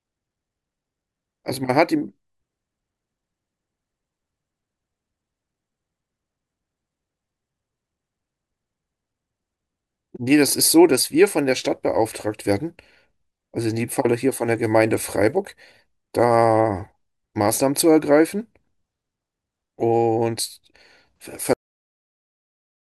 Also man hat ihm, nee, das ist so, dass wir von der Stadt beauftragt werden, also in dem Falle hier von der Gemeinde Freiburg, da Maßnahmen zu ergreifen und ver- verteilen